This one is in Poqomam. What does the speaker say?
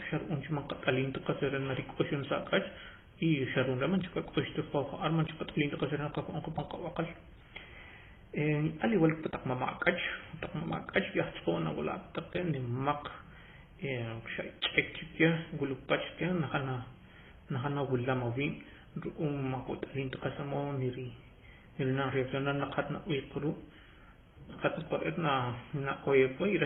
xa ru'uum cha man qat'aliim ta qa'sa re' narik'uxum sa ak'ach y xa ru'uum re' man cha qak'ux ta ja'ar hoj man cha qat'aliim ta qa'sa re' naqaju'um qa pan qab'aqel al igual kotaq mama' ak'ach tan mama' ak'ach ya tz'oo' nawila' pa taqee' nimaq xa' ch'ik cha keh wul pach keh najaam najam nawulam awiib' ru'uum man nawat'aliim ta qa'sa mood niri niri'nam reaccionar naq hat nab'iiq pa ruu' hat kore'eet nab'ee pa y reh